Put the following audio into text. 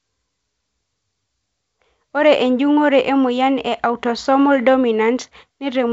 Ore enjungore emoyian e Autosomal dominant